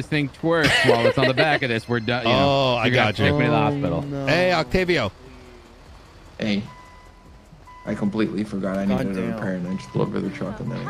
thing twerks while it's on the back of this, we're done. You know, oh, I got you. Take me to the hospital. Oh, no. Hey, Octavio. Hey. I completely forgot I needed a repair and I just looked over the truck and